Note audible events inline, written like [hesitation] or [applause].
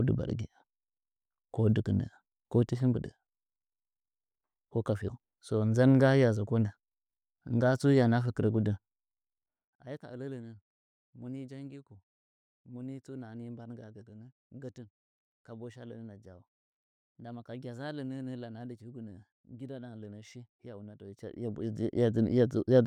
dɨ bargi ko dɨkɨnɚ ko tifi mbɨɗɚ ka ka [unintelligible] so nza ngga hiya zɚkonɚ ngga tsu hiya nafe kɨrɚgu dɨn a hi ka ɚlɚ lɚnɚn mu ni jangi ku muni tu nahani ban gaa gɚkɨn gɚtɨn kabu sha lɚnɚn a ja’au ndama ka gyaza lɚnɚ a shi hiya una tɚɚ [hesitation] hiya